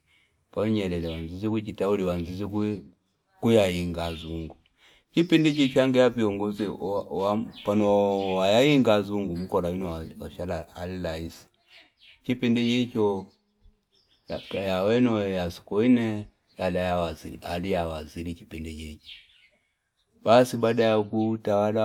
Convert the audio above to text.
ko Nyerere wazinzye nikutauli wanzize kuyainga azungu chipindi chichangia viongozi wa- wa- mfano wa yainga azunga mukota awuno washala raisi chipindi chicho yaka yaweno ya sokoine yali ayawaziri chipindi hicho basi baada ya ku utawala